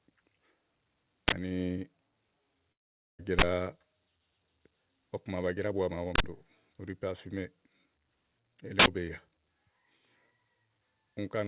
ani jra ɔku ma ba jra ábua màawu ɔmi ɖò rìí parfùìméè elí ówó be yìà, úni ká